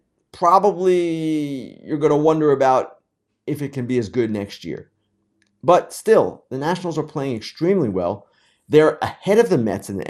probably you're going to wonder about if it can be as good next year. But still, the Nationals are playing extremely well. They're ahead of the Mets in the